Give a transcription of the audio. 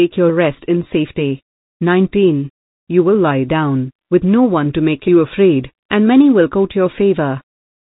take your rest in safety. 19. You will lie down, with no one to make you afraid, and many will court your favor.